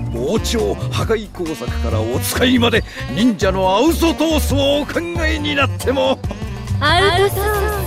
膨張破壊工作からお使いまで忍者のアウトソースをお考えになってもアウトソー